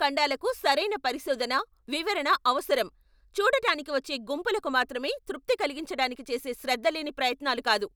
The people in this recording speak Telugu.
కళాఖండాలకు సరైన పరిశోధన, వివరణ అవసరం, చూడటానికి వచ్చే గుంపులకు మాత్రమే తృప్తి కలిగించటానికి చేసే శ్రద్ధలేని ప్రయత్నాలు కాదు.